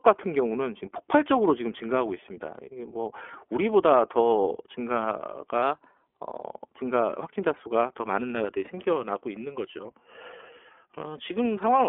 같은 경우는 지금 폭발적으로 지금 증가하고 있습니다. 이게 뭐 우리보다 더 증가가 어 증가 확진자 수가 더 많은 나라들이 생겨나고 있는 거죠. 어 지금 상황을